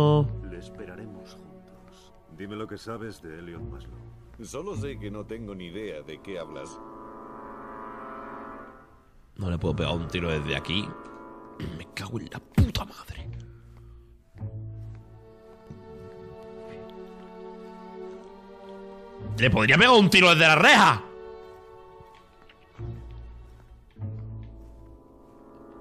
Le esperaremos juntos. Dime lo que sabes de Elliot Maslow. Solo sé que no tengo ni idea de qué hablas. No le puedo pegar un tiro desde aquí. Me cago en la puta madre. Le podría pegar un tiro desde la reja.